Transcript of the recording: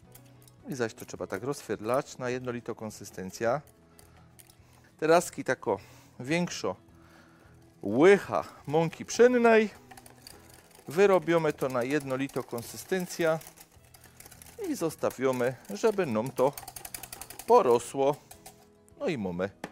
I zaś to trzeba tak rozswerdlać na jednolito konsystencja. Teraz tako większo łycha mąki pszennej. wyrobimy to na jednolito konsystencja i zostawimy żeby nam to porosło. No i mamy.